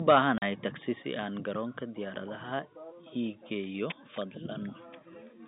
baahanahay tagsi si aan garoonka diyaaradaha ii geeyo fadlan